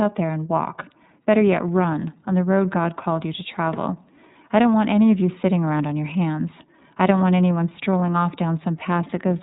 out there and walk. Better yet, run on the road God called you to travel. I don't want any of you sitting around on your hands. I don't want anyone strolling off down some path that goes